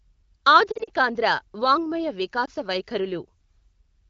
ఆధునికాంధ్ర వాౙ్మయ వికాస వైఖరులు